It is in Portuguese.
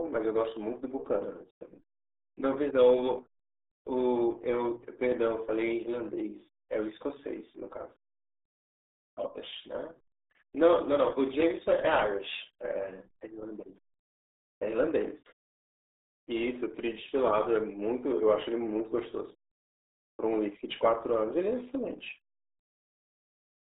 mas eu gosto muito do Buchanan's também. Não, pois não, o, o, eu, perdão, eu falei irlandês, é o escocês, no caso. Scottish, né? Não, não, não, o Jameson é Irish, é, é irlandês. É irlandês. E isso, o tridestilado, é muito, eu acho ele muito gostoso. Para um whisky de quatro anos, ele é excelente.